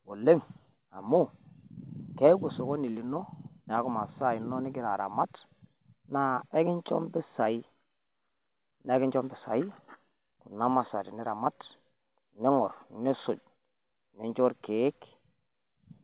oleng amu keaku sokoni linoo neeku masaa eno nijiraa aramaat. Naa ekinchoo mpisai nee kinchoo mpisai kuna masaa tiniramaat ning'oor niisuuj ninchoo lkeek